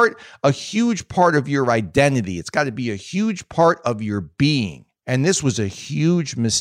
a huge part of your identity. It's got to be a huge part of your being. And this was a huge